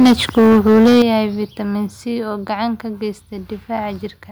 Isbaanishku wuxuu leeyahay fitamiin C oo gacan ka geysata difaaca jirka.